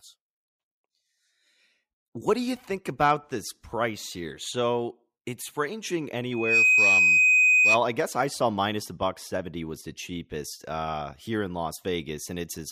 What do you think about this price here? So it's ranging anywhere from well, I guess I saw minus the buck seventy was the cheapest uh, here in Las Vegas, and it's as